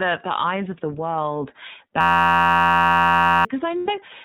the the eyes of the world back because I know